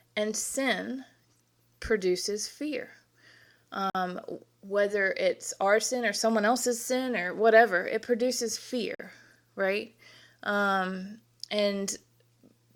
and sin produces fear. Um, whether it's our sin or someone else's sin or whatever, it produces fear right? Um, and